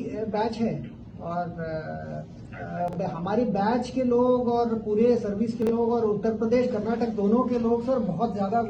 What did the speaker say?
batch uh, है और uh, हमारी बैच के लोग और पूरे सर्विस के लोग और उत्तर प्रदेश कर्नाटक दोनों के लोग सर बहुत ज़्यादा